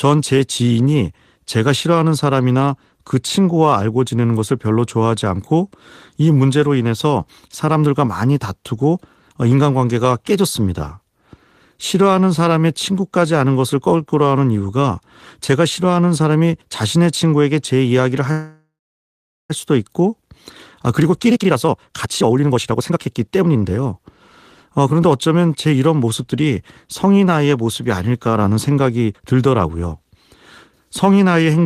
전제 지인이 제가 싫어하는 사람이나 그 친구와 알고 지내는 것을 별로 좋아하지 않고 이 문제로 인해서 사람들과 많이 다투고 어, 인간관계가 깨졌습니다. 싫어하는 사람의 친구까지 아는 것을 거꾸로 하는 이유가 제가 싫어하는 사람이 자신의 친구에게 제 이야기를 할 수도 있고 아 그리고 끼리끼리라서 같이 어울리는 것이라고 생각했기 때문인데요. 어, 그런데 어쩌면 제 이런 모습들이 성인 아이의 모습이 아닐까라는 생각이 들더라고요. 성인 아이의